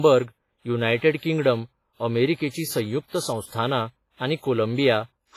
United Kingdom, अमेरिकेचीं संयुक्त संस्थानां आनी कोलंबिया